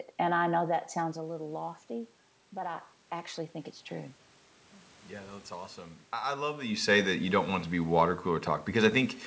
it. And I know that sounds a little lofty, but I actually think it's true. Yeah. Yeah, that's awesome. I love that you say that you don't want to be water cooler talk because I think